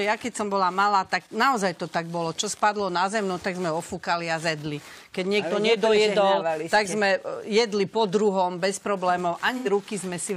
ja keď som bola malá, tak naozaj to tak bolo. Čo spadlo na no, tak sme ofúkali a zedli. Keď niekto nedojedol, tak sme eh, jedli po druhom bez problémov. Ani ruky sme si